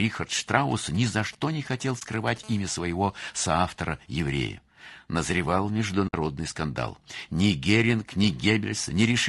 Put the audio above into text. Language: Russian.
Рихард Штраус ни за что не хотел скрывать имя своего соавтора-еврея. Назревал международный скандал. Ни Геринг, ни Геббельс не решились